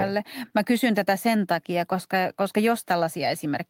Tälle. Mä kysyn tätä sen takia, koska, koska jos tällaisia esimerkkejä